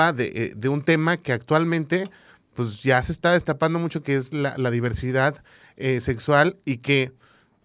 eh, de, un tema que actualmente pues ya se está destapando mucho, que es la, diversidad sexual y que